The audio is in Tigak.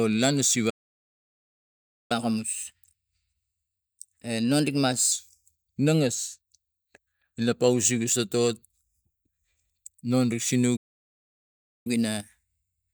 lana siva akamus e non ikmas nangas lo pausege sotot non ri sinuk